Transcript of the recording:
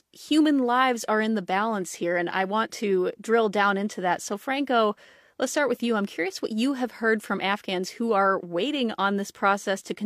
human lives are in the balance here, and I want to drill down into that. So, Franco, Let's start with you. I'm curious what you have heard from Afghans who are waiting on this process to